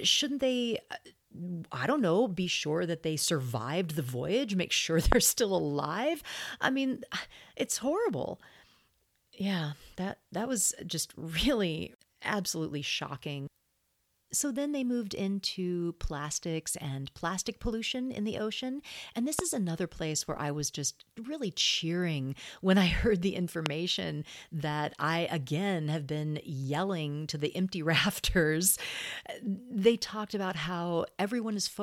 Shouldn't they? Uh, I don't know, be sure that they survived the voyage, make sure they're still alive. I mean, it's horrible. Yeah, that that was just really absolutely shocking. So then they moved into plastics and plastic pollution in the ocean. And this is another place where I was just really cheering when I heard the information that I, again, have been yelling to the empty rafters. They talked about how everyone is